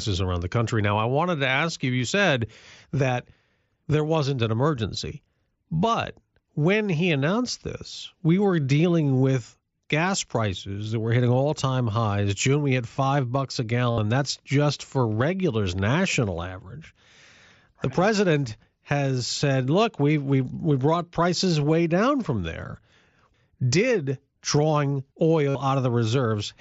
places around the country. Now, I wanted to ask you. You said that there wasn't an emergency, but when he announced this, we were dealing with gas prices that were hitting all-time highs. June we had 5 bucks a gallon. That's just for regulars national average. The president has said, "Look, we we we brought prices way down from there." Did drawing oil out of the reserves